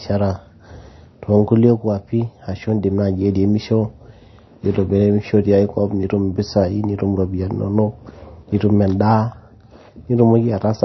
biashara tekulie kwapi ashu iindim naai airemisho nitum impisai, nitum iropiyiani inonok nitum endaa nitumoki ataasa